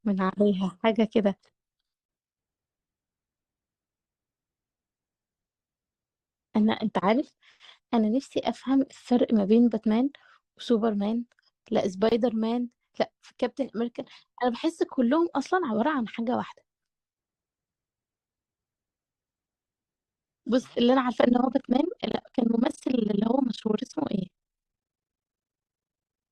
من عليها حاجه كده انا انت عارف انا نفسي افهم الفرق ما بين باتمان وسوبرمان لا سبايدر مان لا في كابتن امريكان انا بحس كلهم اصلا عباره عن حاجه واحده بص اللي انا عارفه ان هو باتمان لا كان ممثل اللي هو مشهور اسمه ايه